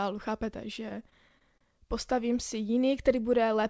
chápete, že postavím si jiný, který bude lépe